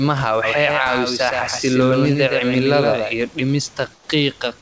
kaymaha waxay caawisaa xasilloonida cimilada iyo dhimista qiiqa